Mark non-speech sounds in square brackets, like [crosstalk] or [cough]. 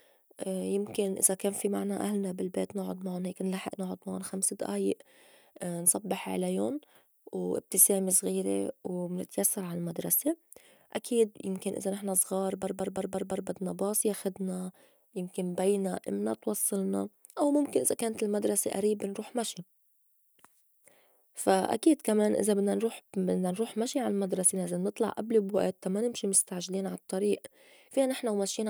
يمكن إذا كان في معنا أهلنا بالبيت نعُد معُن هيك نلحّأ نعُد معُن خمس دئايئ [hesitation] نصبّح عليُن، وإبتسامة زغيرة ومنتيسّر عالمدرسة أكيد يمكن إذا نحن زغار بدنا باص ياخدنا يمكن بينا إمنا توصّلنا، أو مُمكن إذا كانت المدرسة أريبة نروح مشي فا أكيد كمان إذا بدنا- نروح- بدنا نروح مشي عالمدرسة لازم نطلع أبل بوئت تا ما نمشي مستعجلين عالطّريئ فينا نحن وماشين